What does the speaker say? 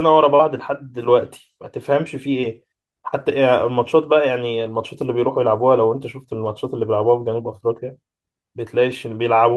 سنة ورا بعض لحد دلوقتي ما تفهمش فيه ايه حتى يعني الماتشات بقى يعني الماتشات اللي بيروحوا يلعبوها لو انت شفت الماتشات اللي بيلعبوها في جنوب افريقيا بتلاقيش إن بيلعبوهم